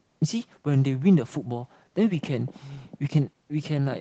you see when they win the football then we can we can we can like